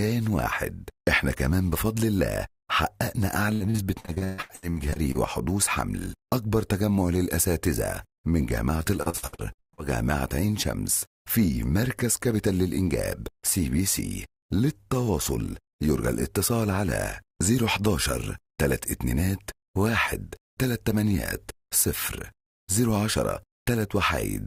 واحد احنا كمان بفضل الله حققنا أعلى نسبة نجاح حقن مجهري وحدوث حمل أكبر تجمع للأساتذة من جامعة الأزهر وجامعة عين شمس في مركز كابيتال للإنجاب سي بي سي للتواصل يرجى الاتصال على 011 3 اتنينات 0 010 3 وحيد